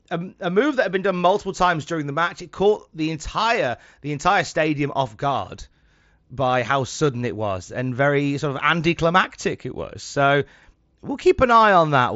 a, a, move that had been done multiple times during the match. It caught the entire the entire stadium off guard by how sudden it was and very sort of anticlimactic it was. So we'll keep an eye on that